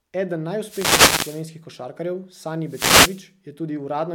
Eden najuspešnejših slovenskih košarkarjev, Sani Bečirović, je tudi uradno